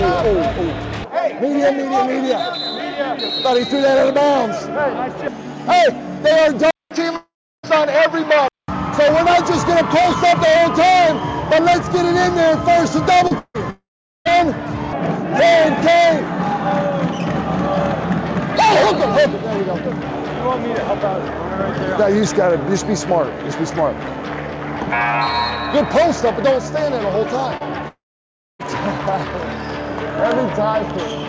oh, oh, oh. Media, media, media. Thought he threw that out of bounds. Hey, they are double teaming on everybody. So we're not just going to post up the whole time, but let's get it in there first and double know saying? Kane, Kane. Oh, hook him, hook him. There you go. You want me to help out? Right there. you just got to just be smart. Just be smart. Good post up, but don't stand there the whole time. time. Every time.